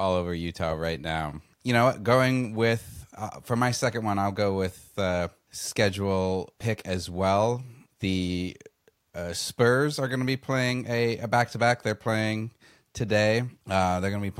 all over Utah right now. You know, going with, uh, for my second one, I'll go with uh, schedule pick as well. The uh, Spurs are going to be playing a, a back-to-back. They're playing today. Uh, they're going to be